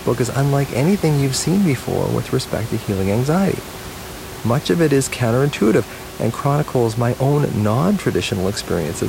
book is unlike anything you've seen before with respect to healing anxiety. Much of it is counterintuitive and chronicles my own non traditional experiences